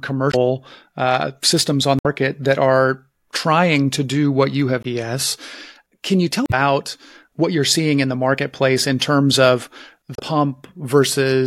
commercially available uh, systems on market that are trying to do what you have OpenAPS. Can you tell about what you're seeing in the marketplace in terms of the pump versus